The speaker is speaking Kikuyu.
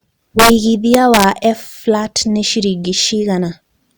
wĩĩgĩthĩa wa f.flat ni cĩrĩngĩ cĩgana